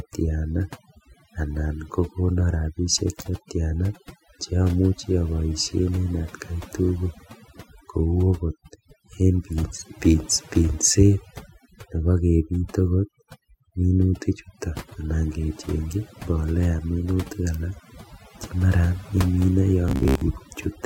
netiana anan ko kokonon rabishek chetiana cheomuche oboishen en atkai tukul kouu okot en binseet neboo kebiit okot minuti chuton anan kechengyii mbolea minutik alak chemaran iminee yoon keibut chutet.